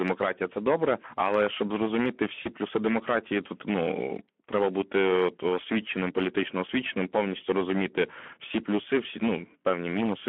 демократія це добре, але щоб зрозуміти всі плюси демократії, тут ну. Треба бути от, освіченим, політично освіченим, повністю розуміти всі плюси, всі ну певні мінуси.